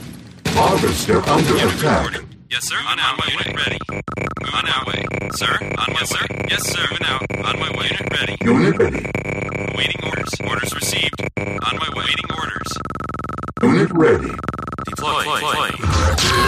Harvester under Unit attack. Reported. Yes, sir. On our way. Unit ready. On our way. Sir. On yes, my way. Yes, sir. Moving out. On my way. Unit ready. Unit ready. Waiting orders. Orders received. On my way. Waiting orders. Unit ready. Deploying. Deploying.